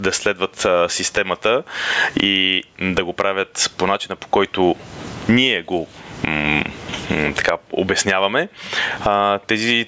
да следват системата и да го правят по начина, по който ние го така обясняваме. А, тези,